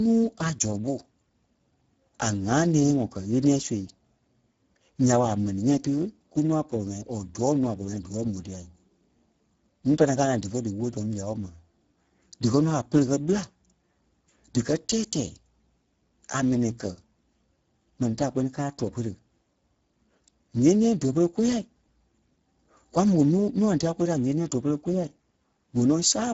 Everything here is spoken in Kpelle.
nuu a zɔlɔ ɓó a ŋaa nɛ̃ɛ ŋɔ kɛ́ ɣeniɛ sui, nya ɓa mɛni ŋai tí kúnuu pɔlɔ-ŋai or díwɔ̂i nûa pɔlɔ-ŋai díwɔlɔ mó dia. Núu ta ní ŋai káa naa dífe díwoli tɔ̀ɔ ní lia-woo ma. Dí kɛ nɔ a pɛ́lɛ kɛ́ ɓelai, dí kɛ́ tɛɛ tɛ̀ɛ a mɛ́ni kɛ̀ mɛni da kpɛni káa tua pere. ŋ̀eniɛi dua pere kôyaa kwa nuu- nûa dia kwa da ɣeniɛ dua pere kóya vè nɔ́ saa